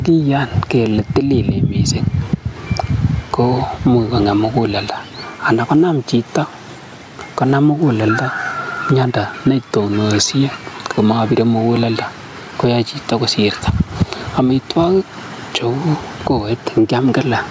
kele tililen mising, ko imuch kong'em muguleldo, ana kong'em chito konam muguleldo miondo ne tononsiin, komobire muguleldo koyai chito kosirto. Amitwogik cheu kowet ngyam kila,